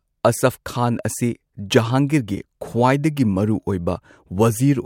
ꯑꯁꯐ ꯈꯥꯟ ꯑꯁꯤ ꯖꯍꯥꯡꯒꯤꯔꯒꯤ ꯈ꯭ꯋꯥꯏꯗꯒꯤ ꯃꯔꯨꯑꯣꯏꯕ ꯋꯖꯤꯔ